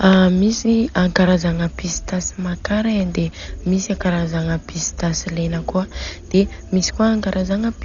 A misy a ankarazagna pisitasy makara e, dia misy ankarazagna pisitasy lena kôa, dia misy kôa ankarazagna